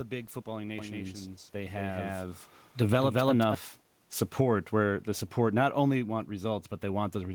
big footballing nations they have developed enough support where the support not only want results, but they want those results